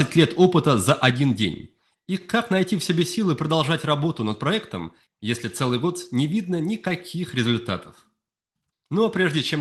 лет опыта за один день, и как найти в себе силы продолжать работу над проектом, если целый год не видно никаких результатов. Ну а прежде чем